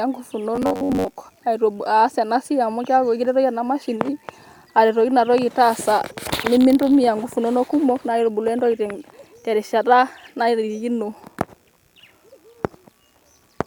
nkufu inonok kumok aitu aaas ena siai amu keaku ekiretoki ena mashini aretoki ina toki taasa nimintumia nkufu inonok kumok naa kebulu ake ntokitin terishata nairirikino